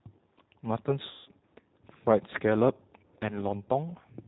Mutton Soup Fried Scallop and Lontong